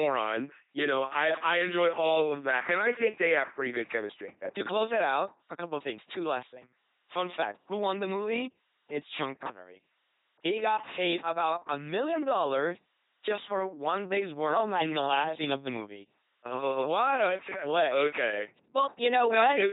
moron you know i i enjoy all of that and i think they have pretty good chemistry to close it out a couple of things two last things fun fact who won the movie it's Chuck connery he got paid about a million dollars just for one day's work oh in the last scene of the movie Oh, what gotcha. a flex. Okay. Well, you know that what? It's